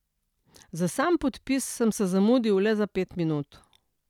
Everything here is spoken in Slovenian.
Za sam podpis sem se zamudil le za pet minut.